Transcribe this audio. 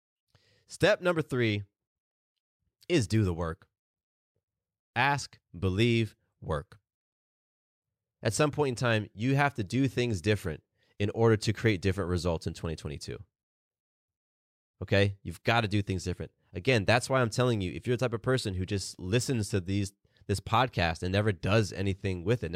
Step number three is do the work. Ask, believe, work. At some point in time, you have to do things different in order to create different results in 2022. Okay? You've got to do things different. Again, that's why I'm telling you, if you're the type of person who just listens to these this podcast and never does anything with it,